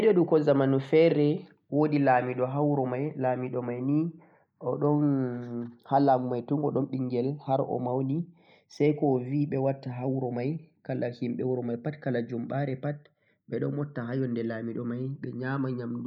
waɗugo zamnu feere, woodi laamiiɗo ha wuro may, laamiiɗo may ni o ɗon ha laamu may tun o ɗon ɓinngel, har o mawni, say ko o bi ɓe watta ha wuro may, kala himɓe wuro may pat, kala jummaɓare pat, ɓeɗo motta ha yonde laamiiɗo may ɓe nyaama nyaamndu,